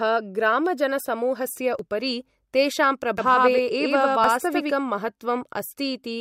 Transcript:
ग्रामजनसमूहस्य उपरि तेषां प्रभावे एव वास्तविकं महत्त्वम् अस्तीति